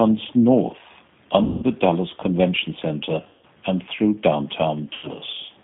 runs north, under the Dallas Convention Center and through downtown Dallas.